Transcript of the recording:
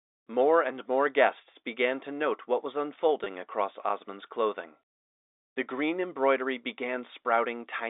More and more guests began to note what was unfolding across Osman's clothing. The green embroidery began sprouting tiny